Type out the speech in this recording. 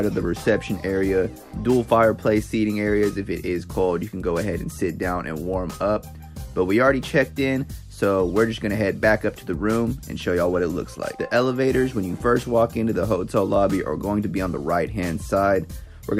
of the reception area. Dual fireplace seating areas. If it is cold, you can go ahead and sit down and warm up. But we already checked in, so we're just gonna head back up to the room and show y'all what it looks like. The elevators, when you first walk into the hotel lobby, are going to be on the right hand side. We're